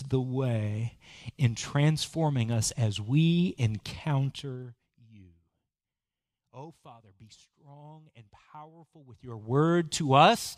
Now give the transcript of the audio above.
the way in transforming us as we encounter you. Oh, Father, be strong and powerful with your word to us.